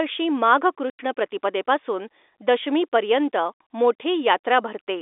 माघ कॄष्ण प्रतिपदेपासून दशमीपर्यंत मोठी यात्रा भरते.